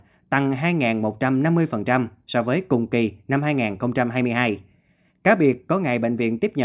tăng 2.150% so với cùng kỳ năm 2022. Cá biệt có ngày bệnh viện tiếp